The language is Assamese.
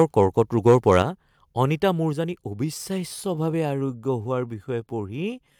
কৰ্কট ৰোগৰ পৰা অনিতা মূৰজানি অবিশ্বাস্যভাৱে আৰোগ্য হোৱাৰ বিষয়ে পঢ়ি